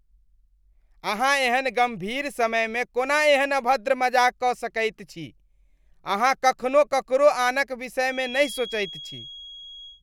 अहाँ एहन गम्भीर समयमे कोना एहन अभद्र मजाक कऽ सकैत छी ? अहाँ कखनो ककरो आनक विषयमे नहि सोचैत छी।